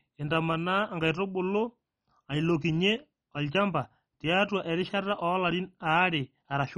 intamanaa inkaitubulu ailonkinyie olchamba tiatua erishata oo Karin aare arashu